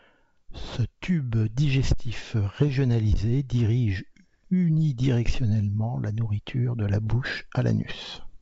Ce tube digestif régionalisé dirige unidirectionnellement la nourriture de la bouche à l'anus.